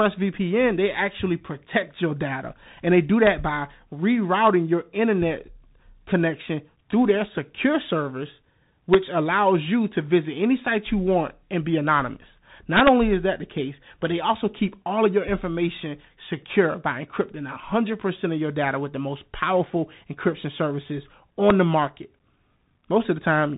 ExpressVPN, they actually protect your data. And they do that by rerouting your internet connection through their secure service, which allows you to visit any site you want and be anonymous. Not only is that the case, but they also keep all of your information secure by encrypting 100% of your data with the most powerful encryption services on the market. Most of the time,